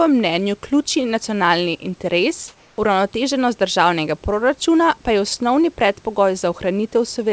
mnenju ključni nacionalni interes, uravnoteženost državnega proračuna pa je osnovni predpogoj za ohranitev